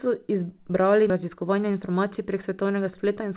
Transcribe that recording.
so izbrali raziskovanja informacij prek svetovnega spleta in